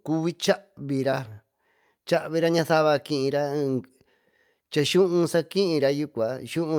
chavira ñasava kiyra ña saba kiyra cha skuú saa